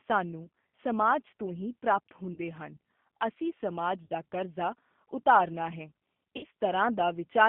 ਸਾਨੂੰ ਸਮਾਜ ਤੋਂ ਹੀ ਪ੍ਰਾਪਤ ਹੁੰਦੇ ਹਨ, ਅਸੀਂ ਸਮਾਜ ਦਾ ਕਰਜ਼ਾ ਉਤਾਰਨਾ ਹੈ, ਇਸ ਤਰ੍ਹਾਂ ਦਾ ਵਿਚਾਰ